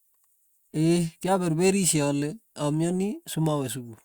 Ee kyaperperishe ale amyani simawe sukul.